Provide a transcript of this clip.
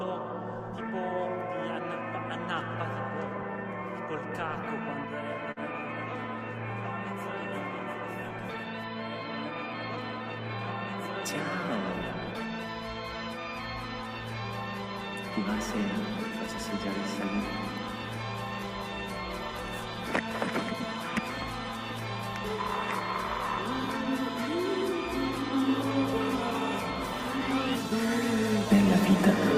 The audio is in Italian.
tipo di annappa, annappa tipo, tipo il caco quando è Ciao! Ti va se faccio assaggiare il vita